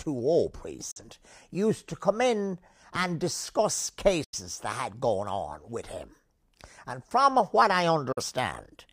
2-0 precinct used to come in and discuss cases that had gone on with him. And from what I understand,